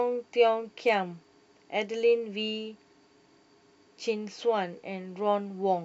Ong Tiong Khiam Adelene Wee Chin Suan and Ron Wong